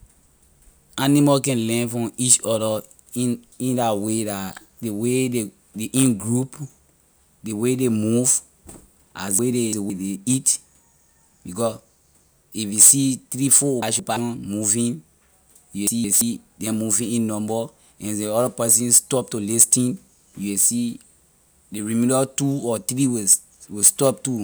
Animal can live on each other in in dah way dah ley way ley in group ley way they move as ley way ley ley ley eat because if you see three four opossum moving you can see neh moving in number and ley other person stop to listen you can see ley remainer two or three will stop too